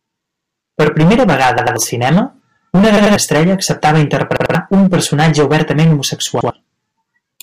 Per primera vegada en el cinema, una gran estrella acceptava interpretar un personatge obertament homosexual.